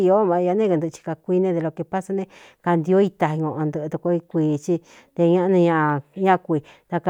īó váꞌ ia né kntɨꞌthi kakuii ne de lo kēpáā sa ne kantió itañun o ɨn ntɨꞌɨ toko í kuiī cí te ñaꞌa ne ña ñá kui da